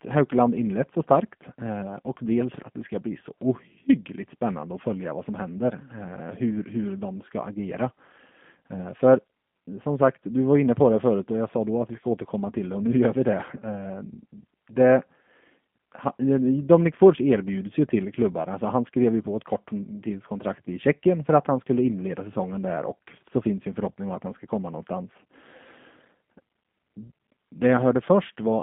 Haukeland inlett så starkt eh, och dels för att det ska bli så ohyggligt spännande att följa vad som händer, eh, hur, hur de ska agera. för som sagt, du var inne på det förut och jag sa då att vi ska återkomma till det och nu gör vi det. det Dominic Forge erbjuds ju till klubbar, alltså han skrev ju på ett korttidskontrakt i Tjeckien för att han skulle inleda säsongen där och så finns ju en förhoppning om att han ska komma någonstans det jag hörde först var